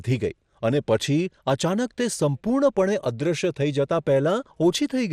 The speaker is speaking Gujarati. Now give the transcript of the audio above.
વધી ગઈ અને પછી અચાનક તે સંપૂર્ણપણે અદૃશ્ય થઈ જતાં પહેલાં ઓછી થઈ